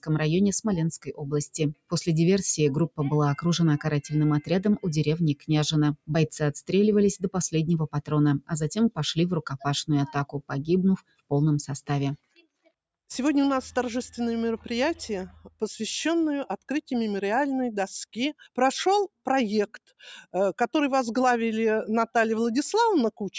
районе Смоленской области. После диверсии группа была окружена карательным отрядом у деревни Княжина. Бойцы отстреливались до последнего патрона, а затем пошли в рукопашную атаку, погибнув в полном составе. Сегодня у нас торжественное мероприятие, посвященное открытию мемориальной доски. Прошел проект, э, который возглавили Наталья Владиславовна